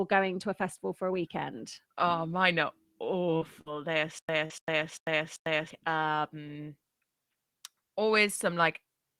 going to a festival for a weekend oh mine are awful they're um always some like